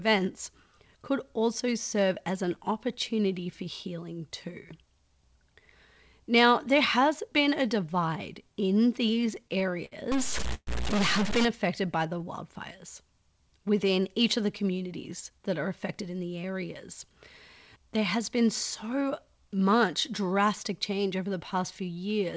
events could also serve as an opportunity for healing too. Now, there has been a divide in these areas that have been affected by the wildfires within each of the communities that are affected in the areas. There has been so much drastic change over the past few years